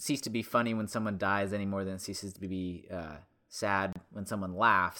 cease to be funny when someone dies any more than it ceases to be uh, sad when someone laughs